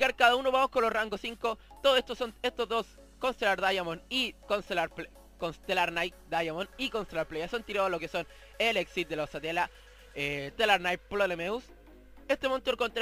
cada uno, vamos con los rangos 5. Todos estos son estos dos Constellar Diamond y Constellar, Play, Constellar Knight Diamond y Constellar Playa son tirados lo que son el Exit de la Osatela, eh, Stellar Knight Ptolemeus. Este monstruo con 3